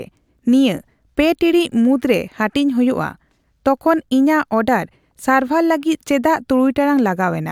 ᱱᱤᱭᱟᱹ ᱯᱮ ᱴᱤᱲᱤᱡ ᱢᱩᱫᱨᱮ ᱦᱟᱹᱴᱤᱧ ᱦᱩᱭᱩᱜᱼᱟ ᱛᱚᱠᱦᱚᱱ ᱤᱧᱟᱜ ᱳᱰᱟᱨ ᱥᱟᱨᱵᱦᱟᱨ ᱞᱟᱹᱜᱤᱫ ᱪᱮᱫᱟᱜ ᱛᱩᱨᱩᱭ ᱴᱟᱲᱟᱝ ᱞᱟᱜᱟᱣ ᱮᱱᱟ